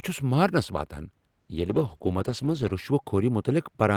چھُس مارٕنس واتان ییلہِ بہٕ حكوٗمتس منز رشوٕ خوری متعلق پران